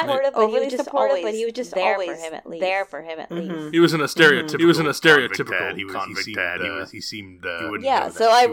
overly supportive, but he was just always there for him at least. Mm-hmm. He wasn't a stereotypical convict dad. He was. He seemed. Uh, you